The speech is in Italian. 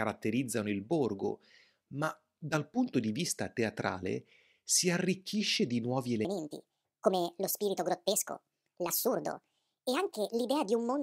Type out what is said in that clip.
caratterizzano il borgo, ma dal punto di vista teatrale si arricchisce di nuovi elementi, come lo spirito grottesco, l'assurdo e anche l'idea di un mondo